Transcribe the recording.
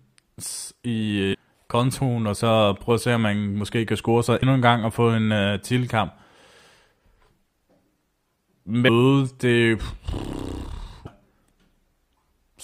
i øh, kontoen, og så prøve at se, om man måske kan score sig endnu en gang og få en øh, tilkamp. Hvem møde, det...